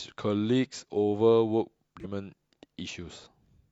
his colleagues over work deployment issues